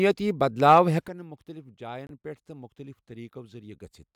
جینیٲتی بدلاو ہیکن مُختلِف جاین پٮ۪ٹھ تہٕ مُختلِف طٔریٖقو ذریعہٕ گژھتھ۔